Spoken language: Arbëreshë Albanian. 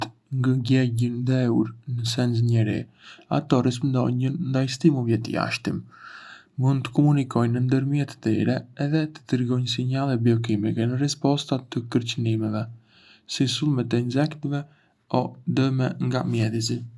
ngë gjegënj dhëúr në senx njërí, ato rrëspëndonjën ndaj stimujve të jashtëm. Mund të komunikojnë ndërmjet tyre edhe të dërgojnë sinjale biokimike në rrësposta të kërcënimeve, si sulmet e insekteve o dëme nga mjedisi.